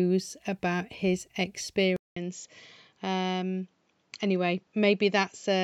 about his experience. Um, anyway, maybe that's a